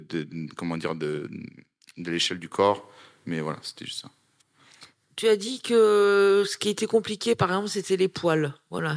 de, comment dire, de, de l'échelle du corps. Mais voilà, c'était juste ça. Tu as dit que ce qui était compliqué, par exemple, c'était les poils. Voilà.